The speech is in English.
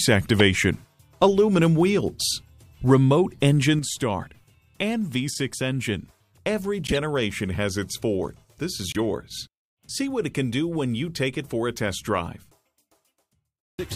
activation, aluminum wheels, remote engine start, and V6 engine. Every generation has its Ford. This is yours. See what it can do when you take it for a test drive.